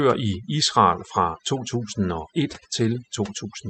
i Israel fra 2001 til